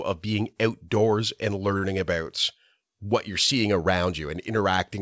of being outdoors and learning about what you're seeing around you and interacting